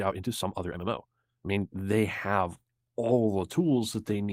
out into some other MMO. I mean, they have all the tools that they need